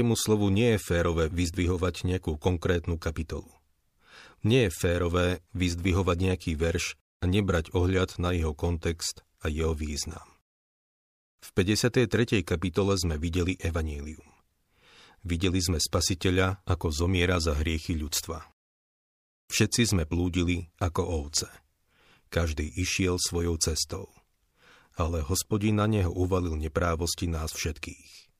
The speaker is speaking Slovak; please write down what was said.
slovu nie je férové vyzdvihovať nejakú konkrétnu kapitolu. Nie je férové vyzdvihovať nejaký verš a nebrať ohľad na jeho kontext a jeho význam. V 53. kapitole sme videli evanílium. Videli sme spasiteľa, ako zomiera za hriechy ľudstva. Všetci sme blúdili ako ovce. Každý išiel svojou cestou. Ale hospodin na neho uvalil neprávosti nás všetkých.